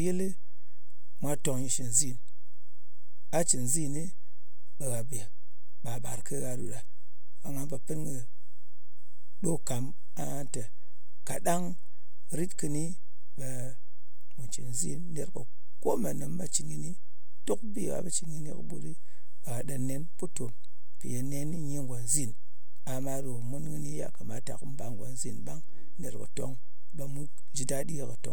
yɨlɨ mwa tòng shɨ nzin. A cɨn nzini, ɓe gha ɓe bàr ke gha ɗo ɗa. Ɓe nga pò pɨn kɨ ɗo kàm aha tē, kaɗang rit kɨni, ɓe mù cɨn nzin ner kɨ kome nē mu me cɨn kɨni. Duk bi gha pò cɨn kɨni kɨɓut ɗɨ ɓa ɗen nen butòm. Mpì ye nenɨ nyi ngònzin. A ma ɗò munɨ ya kamata ko mù bàr ngònzin ɓang ner kɨ tòng, ɓe mu jɨ daɗi kɨ tòn